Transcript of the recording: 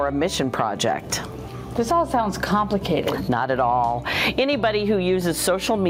a mission project. This all sounds complicated. Not at all. Anybody who uses social